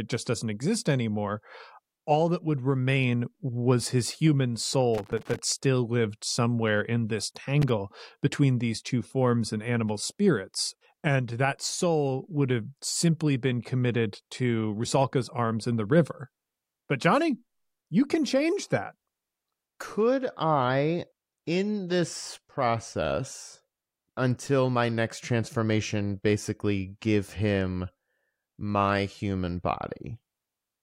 just doesn't exist anymore. All that would remain was his human soul that, that still lived somewhere in this tangle between these two forms and animal spirits. And that soul would have simply been committed to Rusalka's arms in the river. But Johnny, you can change that. Could I in this process until my next transformation basically give him my human body.